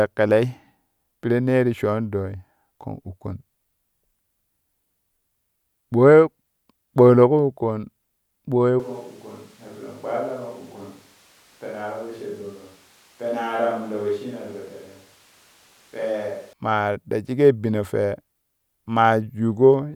kɛlɛi pirennee ti shoon dooi kɛn ukkon booye kpoolo kɛ ukkon ɓooi kɛn ukkon ta pirin kpalla kɛn ukkon penaro po she ɗoo ro penaa ta mindu wesshina ti po tere fwe maa da shige bino fwe maa juugo